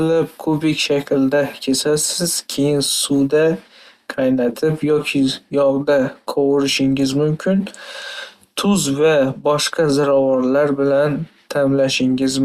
tozalab, kubik shaklda kesasiz, keyin suvda qaynatib yoki yog'da qovurishingiz mumkin, tuz va boshqa ziravorlar bilan ta'mlashingiz